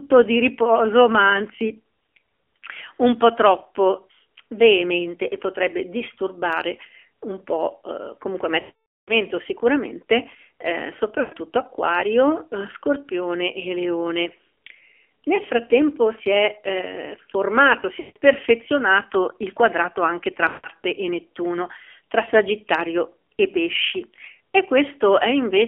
di riposo, ma anzi un po' troppo veemente e potrebbe disturbare un po' eh, comunque mettere movimento sicuramente eh, soprattutto acquario, eh, scorpione e leone. Nel frattempo si è eh, formato, si perfezionato il quadrato anche tra Marte e Nettuno, tra Sagittario e Pesci e questo è